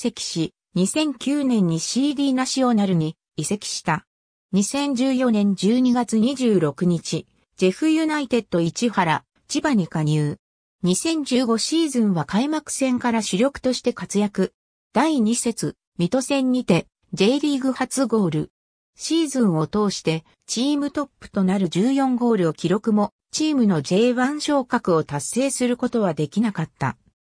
籍し、2009年に CD ナショナルに移籍した。2014年12月26日、ジェフユナイテッド市原、千葉に加入。2015シーズンは開幕戦から主力として活躍。第2節、水戸戦にて J リーグ初ゴール。シーズンを通してチームトップとなる14ゴールを記録も、チームの J1 昇格を達成することはできなかった。